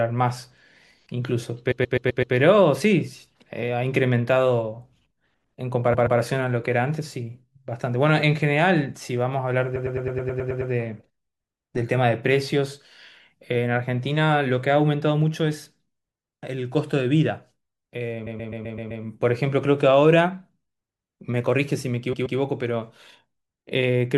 más incluso. Pero sí, eh, ha incrementado en comparación a lo que era antes, sí, bastante. Bueno, en general, si vamos a hablar de, del tema de precios, eh, en Argentina lo que ha aumentado mucho es el costo de vida. Eh, por ejemplo, creo que ahora, me corrige si me equivoco, pero eh, creo